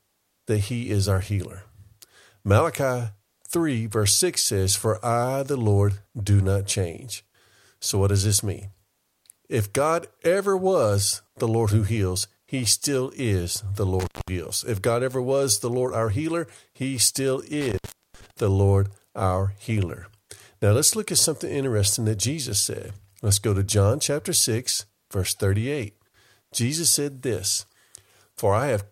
that He is our healer. Malachi 3, verse 6 says, For I, the Lord, do not change. So, what does this mean? If God ever was the Lord who heals, he still is the Lord heals. If God ever was the Lord our healer, he still is the Lord our healer. Now, let's look at something interesting that Jesus said. Let's go to John chapter 6, verse 38. Jesus said this For I have